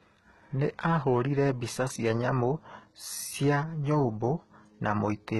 Nĩ aahũũrire mbica cia nyamũ cia nyũmbũ na mũitĩrĩro.